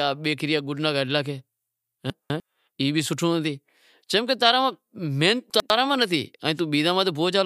چمکہ محنت تاں راں نتھی تھیتی بیزاں ماتھے بوج